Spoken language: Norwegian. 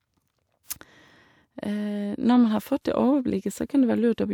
Når man har fått det overblikket, så kan det være lurt å